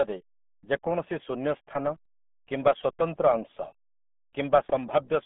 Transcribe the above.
ଯେକୌଣସି ଶୂନ୍ୟସ୍ଥାନ କିମ୍ବା ସ୍ୱତନ୍ତ୍ର ଅଂଶ, କିମ୍ବା ସମ୍ଭାବ୍ୟ